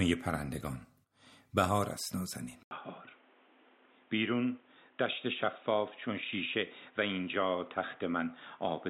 پرندگان بهار است نازنین بهار بیرون دشت شفاف چون شیشه و اینجا تخت من